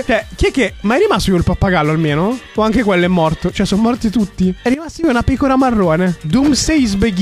cioè, chi è che... Ma è rimasto io il pappagallo almeno? O anche quello è morto? Cioè, sono morti tutti? È rimasto io una pecora marrone. Doomsday is